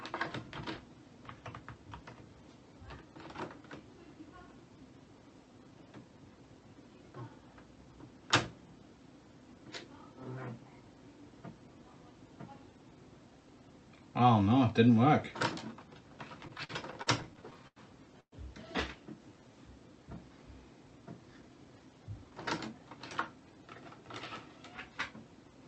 didn't work.